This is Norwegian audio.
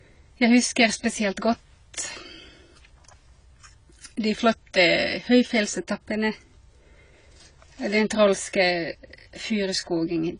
Jeg husker spesielt godt de flotte høyfjellsetappene eller den trolske furuskogen i